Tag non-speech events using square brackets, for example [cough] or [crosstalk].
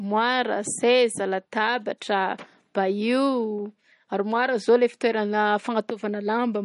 armoara ,seza, latabatra, [noise] bahut; armoara ao le fitoeragna fagnataovana lamba